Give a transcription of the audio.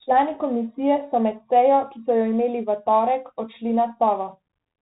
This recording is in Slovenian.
Člani komisije so med sejo, ki so jo imeli v torek, odšli na Sovo.